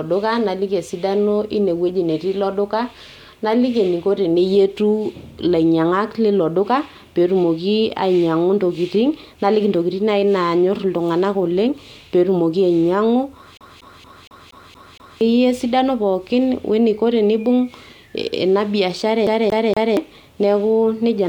duka, naliki esidano inewueji netii ilo duka, naliki eniko peyie eyietu ilainy'iang'ak lilo duka pee etumoki ainy'iang'u intokitin, naliki intokitin naai naany'orr iltung'anak oleng' pee etumoki ainy'iang'u akeyie esidano pookin oeniko tenibung' ena biashara enye, neeku nijia